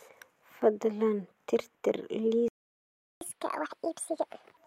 fadlan tirtir liiska wax iibsiga